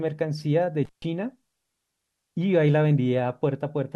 mercancía de China y ahí la vendía puerta a puerta,